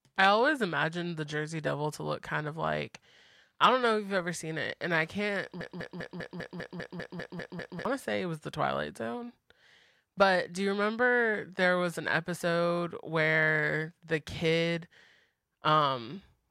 I always imagined the Jersey Devil to look kind of like I don't know if you've ever seen it, and I can't want to say it was The Twilight Zone. But do you remember there was an episode where the kid um